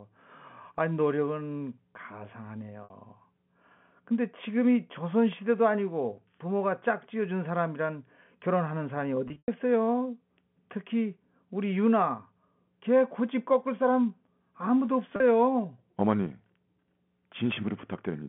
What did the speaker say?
아니 노력은 가상하네요. 근데 지금이 조선 시대도 아니고 부모가 짝지어준 사람이란 결혼하는 사람이 어디 있겠어요? 특히 우리 유나 걔 고집 꺾을 사람 아무도 없어요. 어머니, 진심으로 부탁드립니다.